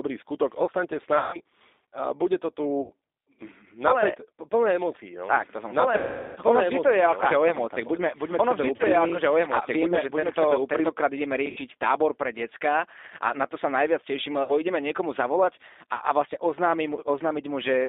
Dobrý skutok. Ostaňte s nami, bude to tu Napät, Ale... plné emócií. No. Tak, to som chcel povedať. Ono vždy to je akože o emóciách. Buďme, buďme k sebe úprimní a vieme, že tento, tentokrát ideme riešiť tábor pre decka a na to sa najviac teším, lebo ideme niekomu zavolať a, a vlastne oznámi oznámiť mu, že